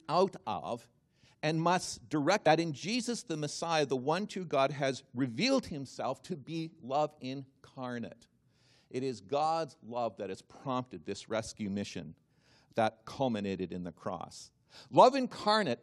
out of and must directly that in Jesus, the Messiah, the one true God, has revealed himself to be love incarnate. It is God's love that has prompted this rescue mission that culminated in the cross. Love incarnate